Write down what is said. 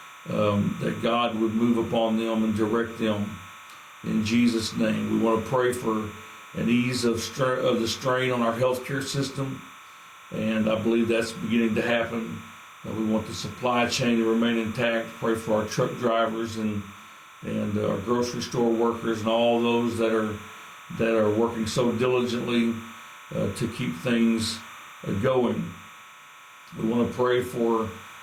um, that God would move upon them and direct them in Jesus' name. We want to pray for an ease of, of the strain on our healthcare system, and I believe that's beginning to happen. Uh, we want the supply chain to remain intact. Pray for our truck drivers and and our grocery store workers and all those that are that are working so diligently uh, to keep things uh, going. We want to pray for